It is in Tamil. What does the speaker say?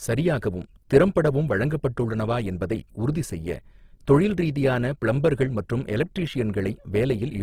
சரியாகவும் திறம்படவும் வழங்கப்பட்டுள்ளனவா என்பதை உறுதிசெய்ய தொழில் ரீதியான பிளம்பர்கள் மற்றும் எலக்ட்ரீஷியன்களை வேலையில்